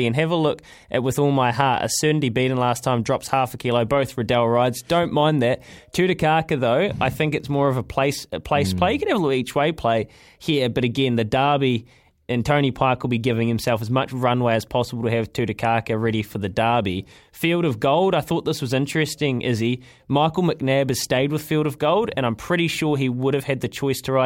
and have a look at with all my heart. A certainty beaten last time drops half a kilo. Both Riddell rides. Don't mind that. Two though, I think it's more of a place a place mm. play. You can have a little each way play here, but again, the Derby and Tony Pike will be giving himself as much runway as possible to have Tutakaka ready for the derby. Field of Gold, I thought this was interesting, Izzy. Michael McNab has stayed with Field of Gold, and I'm pretty sure he would have had the choice to ride